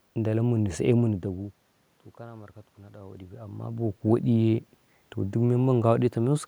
ndala mini sai eyi mini dagu to kana markatuku na nda waɗi bai amma baku waɗiye to giɗmemmandi nga, waɗi tamusikaye.